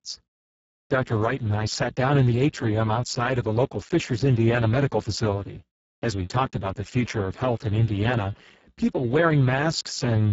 Dr. Wright and I sat down in the atrium outside of a local Fishers, Indiana medical facility. As we talked about the future of health in Indiana, people wearing masks and